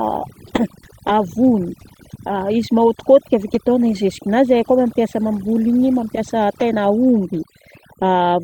avony. Izy mahôtikotiky afaka ataonay zeziky. Na zahay koa mampiasa mamboly igny mampiasa tain'aomby.